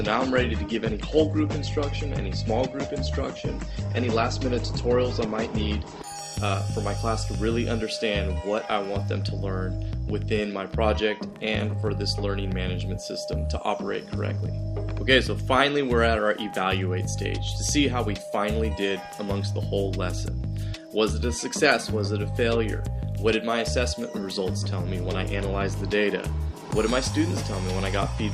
now I'm ready to give any whole group instruction, any small group instruction, any last minute tutorials I might need uh, for my class to really understand what I want them to learn within my project and for this learning management system to operate correctly. Okay, so finally we're at our evaluate stage to see how we finally did amongst the whole lesson. Was it a success? Was it a failure? What did my assessment results tell me when I analyzed the data? What did my students tell me when I got